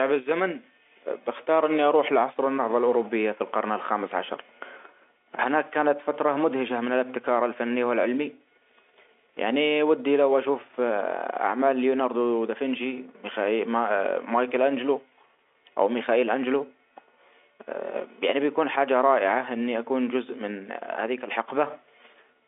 بالزمن بختار إني اروح في عصر النهظة الاوروبية في القرن الخامس عشر ، هناك كانت فترة مدهشة من الابتكار الفني والعلمي ، يعني ودي لو أشوف اعمال رونالدو دافنشي مايكل أنجلو أو ميخائيل أنجلو يعني بيكون حاجه رائعة إني أكون جزء من هديك الحقبة